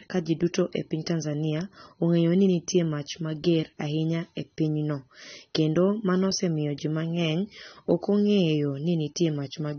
ka ji duto e piniy Tanizaniia onig'eyo nii niitie mach mager ahiniya e piny no, kenido mano osemiyo ji manig'eniy ok onig'eyo nii niitie mach